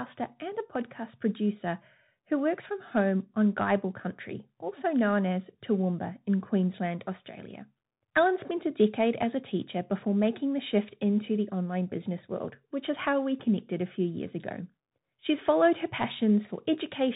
and a podcast producer who works from home on Gaibal country, also known as Toowoomba in Queensland, Australia. Ellen spent a decade as a teacher before making the shift into the online business world, which is how we connected a few years ago. She's followed her passions for education,